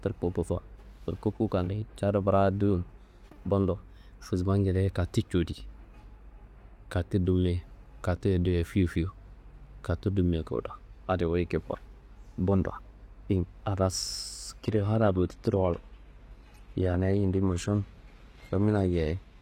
tulku kufowo. Tulku kukan cadu braad duyi, bundo pusmangedeyi katti cuwudi. Katti du mea, katti ye du- ye fiwu fiwu, katti du mea kuwudo. Andi wuyi kifowo, bundo halas, kida fada boditiro walk, yania yindi mošon. Rimia yeyi,